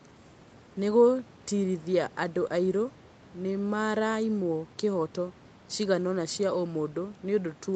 Nĩgũtĩtĩrithia andũ airũ nĩmaraimwo kĩhooto ciganona cia ũmũndũ nĩũndũ tu